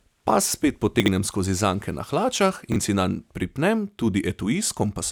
Pas spet potegnem skozi zanke na hlačah in si nanj pripnem tudi etui s kompasom.